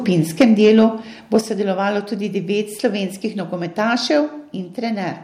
skupinskem delu bo sodelovalo tudi devet slovenskih nogometašev in trener.